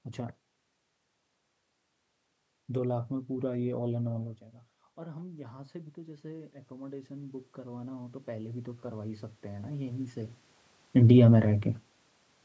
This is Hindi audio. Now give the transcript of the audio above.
अच्छा दो लाख में पूरा ये ऑल एंड ऑल हो जाएगा और हम यहाँ से भी तो जैसे एकोमोडेशन बुक करवाना हो तो पहले भी तो करवा ही सकते हैं ना यहीं से इंडिया में रह के